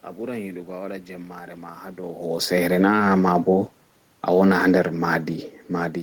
A ɓuran yiɗugo awaɗa jemmare ma ha ɗou hoosere naa ma ɓo awona haa nɗer maaɗi maaɗi